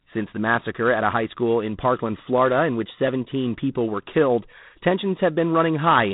Since the massacre at a high school in Parkland, Florida, in which 17 people were killed, tensions have been running high in